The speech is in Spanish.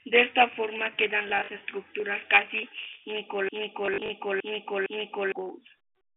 De esta forma quedan las estructuras casi incoloras "ghosts".